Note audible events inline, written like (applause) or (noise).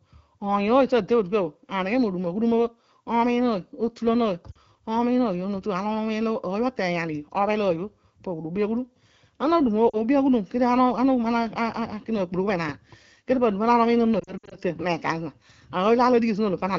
Oiy tadebhō aneghe morugh aghudum do omiin oiy otulan ooy (unintelligible) omiin oiy lo oteiyio obhel oiybhō po oobi aghudim. Oobi aghudum kedio kamem kamem lo ana umiin oiybo anele natein puneekaiy zina, oiylo aar la dighi zina ōolō pana